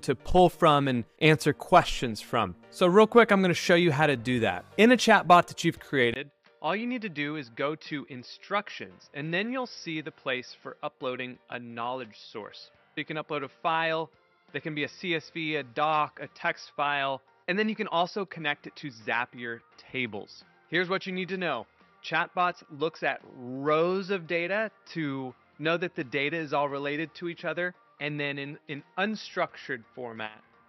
to pull from and answer questions from. So real quick, I'm gonna show you how to do that. In a chatbot that you've created, all you need to do is go to instructions and then you'll see the place for uploading a knowledge source. You can upload a file, that can be a CSV, a doc, a text file, and then you can also connect it to Zapier tables. Here's what you need to know. Chatbots looks at rows of data to know that the data is all related to each other. And then in an unstructured format,